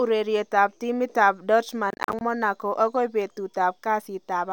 ureriet ab timit ab Dortmund ak Monaco agoi betut ab kasitap